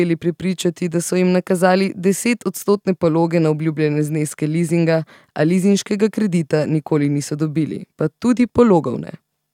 prepričati, da so jim nakazali desetodstotne pologe na obljubljene zneske lizinga, a lizinškega kredita nikoli niso dobili, pa tudi pologov ne.